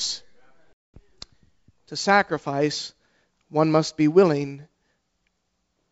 To sacrifice, one must be willing